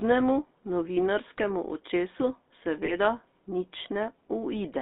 Budnemu novinarskemu očesu seveda nič ne uide.